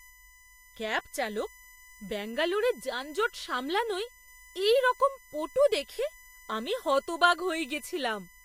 Cab চালক ব্যাঙ্গালোরে যানজট সামলানোয় এইরকম পটু দেখে আমি হতবাক হয়ে গেছিলাম!